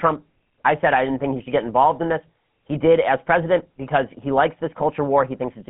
Trump, I said I didn't think he should get involved in this. He did as president because he likes this culture war. He thinks it's